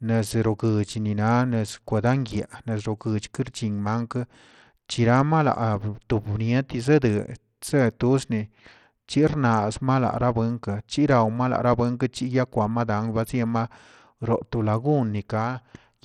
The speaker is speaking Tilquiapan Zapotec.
Neserokuchinina, nichkwin yikə, nexo kuch kurchinmank' chiram mala obtumiete dii zedeꞌ tsee toz ni chixnazə alara buenklə chilaw enarabuenkə chiyakwa madan keewə yema, o to lagunni ga